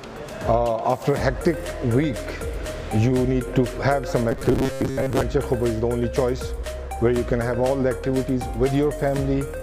Uh, after a hectic week, you need to have some activities and Adventure Khobar is the only choice where you can have all the activities with your family